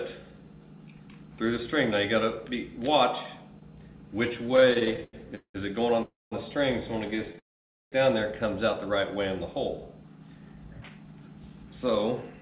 it through the string. Now you got to be, watch which way is it going on the string so when it gets down there it comes out the right way in the hole. So